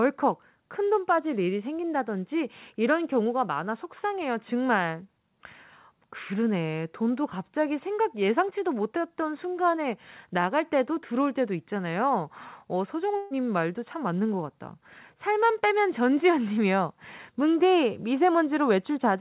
덜컥 큰 돈 빠질 일이 생긴다든지 이런 경우가 많아 속상해요, 정말. 그러네. 돈도 갑자기 생각 예상치도 못했던 순간에 나갈 때도 들어올 때도 있잖아요. 어, 서정훈님 말도 참 맞는 것 같다. 살만 빼면 전지현님이요. 뭉디 미세먼지로 외출